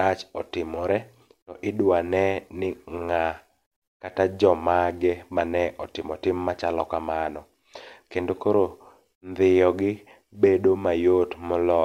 marach otimore to idwa ne ning'a, kata jomage mane otimo tim machalo kamani. Kendo koro ndhiyogi bedo mayot. moloyo.